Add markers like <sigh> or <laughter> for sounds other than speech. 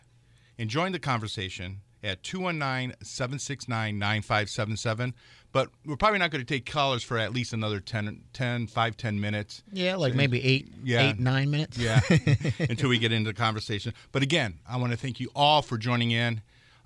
and join the conversation at 219 769 9577. But we're probably not going to take callers for at least another 10, 10 5, 10 minutes. Yeah, like maybe eight, yeah. eight nine minutes. Yeah, <laughs> until we get into the conversation. But again, I want to thank you all for joining in.